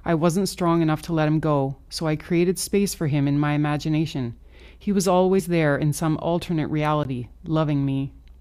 I wasn't strong enough to let him go, so I created space for him in my imagination. He was always there in some alternate reality, loving me.